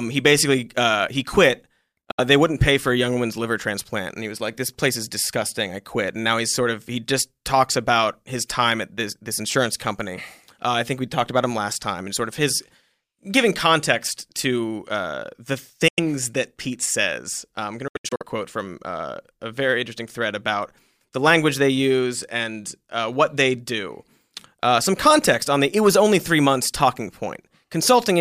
he basically uh, he quit uh, they wouldn't pay for a young woman's liver transplant, and he was like, "This place is disgusting. I quit." And now he's sort of he just talks about his time at this this insurance company. Uh, I think we talked about him last time, and sort of his giving context to uh, the things that Pete says. Uh, I'm going to read a short quote from uh, a very interesting thread about the language they use and uh, what they do. some context on the "it was only three months" talking point. Consulting